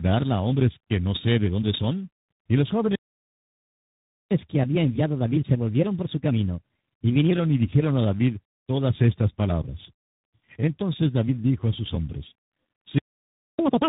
darla a hombres que no sé de dónde son? Y los jóvenes que había enviado David se volvieron por su camino, y vinieron y dijeron a David todas estas palabras. Entonces David dijo a sus hombres, Cíñase cada